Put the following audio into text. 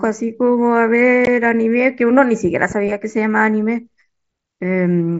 así como a ver anime, que uno ni siquiera sabía que se llamaba anime, em,